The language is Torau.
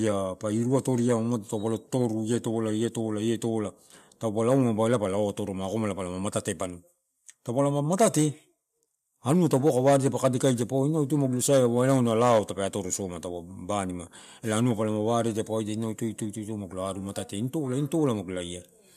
pa iru atoria ma taupalo totoruai ia topola, ia topola, topola laumaba ela pa lau atoroma akomala pa matate banu. Taupa mala matate, auna taupe kae waare, kadekaidia, paua ina ito magu lo saia, ua ine auna lao tape atorossoma taupe banima, lanua mapalama waredia inau itu, itu, itu, itu magu laia matate tobola ei tobola mogolaia